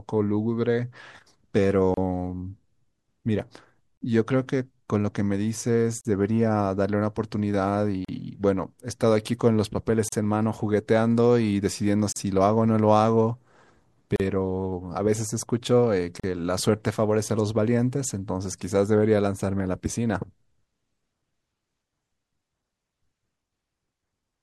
poco lúgubre, pero mira, yo creo que con lo que me dices debería darle una oportunidad y bueno, he estado aquí con los papeles en mano jugueteando y decidiendo si lo hago o no lo hago. Pero a veces escucho eh, que la suerte favorece a los valientes, entonces quizás debería lanzarme a la piscina.